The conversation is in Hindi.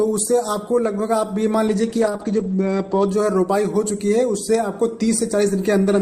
तो उससे आपको लगभग आप ये मान लीजिए कि आपकी जो पौध जो है रोपाई हो चुकी है उससे आपको तीस से चालीस दिन के अंदर